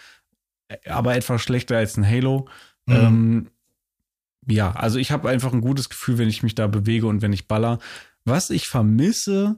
äh, aber etwas schlechter als ein Halo. Mhm. Ähm, ja, also ich habe einfach ein gutes Gefühl, wenn ich mich da bewege und wenn ich baller. Was ich vermisse,